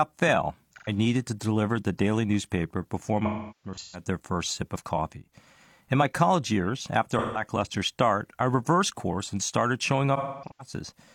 fail. needed to deliver the daily newspaper before my customers had their first sip of coffee. In my college years, after lackluster start, I reversed course and started showing up for classes.